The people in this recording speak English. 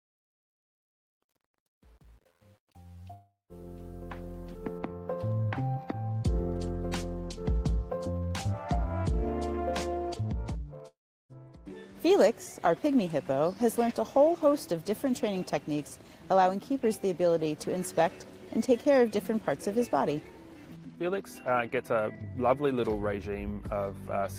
Felix, our pygmy hippo, has learnt a whole host of different training techniques, allowing keepers the ability to inspect and take care of different parts of his body. Felix uh, gets a lovely little regime of uh,